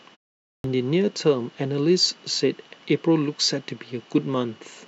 in the near term analysts said April looks set to be A good month